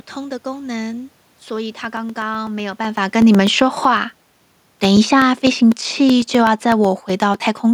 通的功能，所以它刚刚没有办法跟你们说话。等一下，飞行器就要在我回到太空